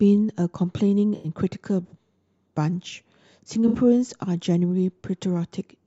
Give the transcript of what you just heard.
being a complaining and critical bunch Singaporeans are generally patriotic